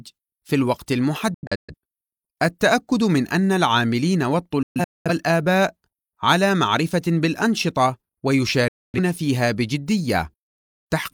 في الوقت المحدد. التأكد من أن العاملين والطلاب والآباء على معرفة بالأنشطة ويشاركون فيها بجديه تحقيق